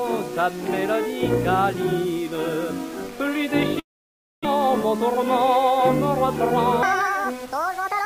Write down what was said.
sa mélodie caline, Plus déchirant, mon tourment me reprend, songeant alors